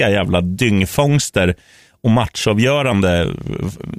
jävla dyngfångster och matchavgörande